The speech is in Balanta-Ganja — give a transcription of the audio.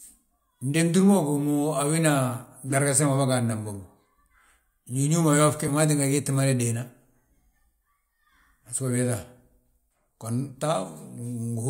ndemtir ma gommu a wina, gdagase ma bâgaadna bommu. Ñuuñuu ma yoof gi wi maa ttinga gii tti mada déena, so ubiiŧa, gon ta ngi